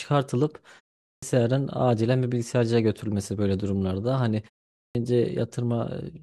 çıkartılıp bilgisayarın acilen bir bilgisayarcıya götürülmesi böyle durumlarda. Hani pirince yatırmanın